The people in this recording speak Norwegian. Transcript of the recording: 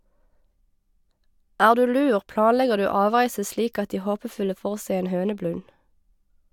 Er du lur, planlegger du avreise slik at de håpefulle får seg en høneblund.